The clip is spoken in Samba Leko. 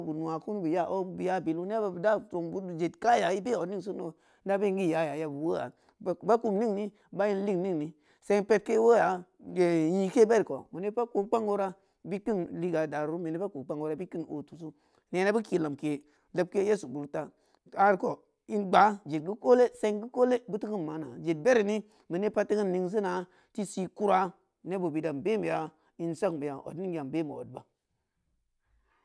beu nuwa kun beu nya beu nya bilu neba beu da zong budbe zed kaya i be onmgsend do i da ben geu iyaya yabuwoyababa kum ningne ba inlim nmgne seng pedke woya nyike berikou mene pat kook pang ora bid keun liga daru mone pat kook pang ora bid keun o tusu nena beu ki lamke lebke yesu beri tah ari ko’u in gbaa jed geu koole seng geu koole beu teu keun mana jed berine mane pat tikeun ning sina teu si kurah neb o beut yan ben beya in sang beya od ning yan beme odba